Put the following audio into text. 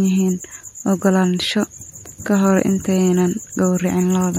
yihiin ogolaansho ka hor intaanay gowracin lo'da.